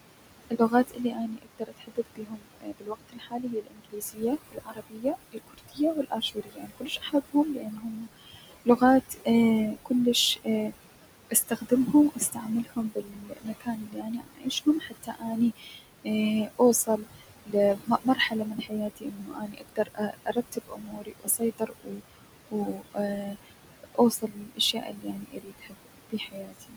اللغات الي اكدر اتحدث بيهم بلوقت الحالي هي الأنكليزية العربية الكردية و الأشورية اني كلش احبهم لأن هم لغات اي- كلش استخدمهم و استعملهم بلمكان الي اني عايشة حتى اني اوصل لمرحلة من حياتي انو اني اكدر ارتب اموري و اسيطلر وو اي- اوصل للأشياء الي اني اريدها بحياتي.